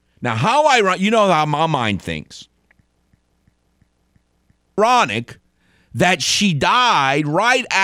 Now, how ironic! You know how my mind thinks. ironic that she died right